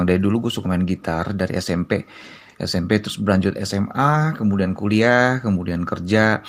dari dulu gue suka main gitar dari SMP. SMP terus berlanjut SMA, kemudian kuliah, kemudian kerja,